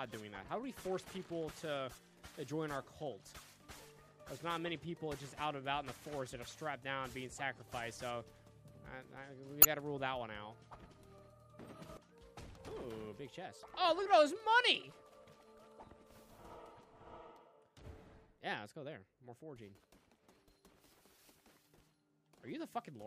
doing that? How do we force people to uh, join our cult? There's not many people just out and about in the forest that are strapped down being sacrificed, so I, I, we gotta rule that one out. Ooh, big chest. Oh, look at all this money! Yeah, let's go there. More forging. Are you the fucking